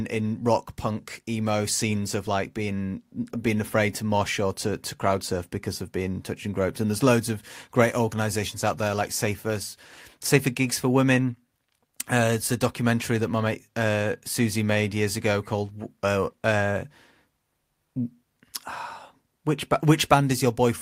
in rock punk emo scenes of like being being afraid to mosh or to, to crowd surf because of being touched and groped. And there's loads of great organisations out there like safer safer gigs for women. Uh, it's a documentary that my mate uh, Susie made years ago called uh, uh "Which ba- Which Band Is Your Boyfriend